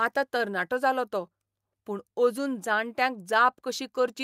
आतां तरणाटो जालो तो, पूण अजून जाण्ट्यांक जाप कशी करची